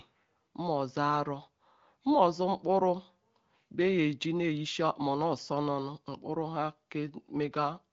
nmozu ara nmozu ngbura beapti yisia mono sonaonu nkpuru ha ke mfa